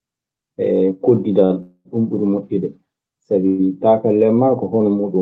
ee koɗdigal ɗun ɓuri moƴƴude. Sabi taakalle maa ko hono muuɗun